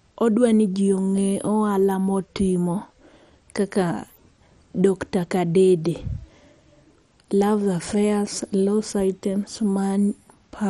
odwa ni ji ong'e ohala ma otimo kaka doctor Kadede kaka love affairs, lost items, money